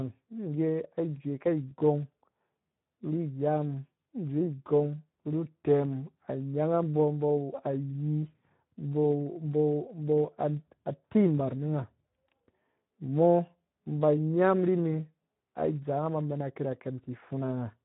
nge ai dzewe ka igong ru iyam dzwe igong ru tɛm anyanga mbɔ mbɔ wu ayi mbɔ mbɔ mbɔ-mbɔ at atsei imarh ru nga mɔ mbai nyam rimi ai. dza ngam amen akirakɛ mi ki pfuna nga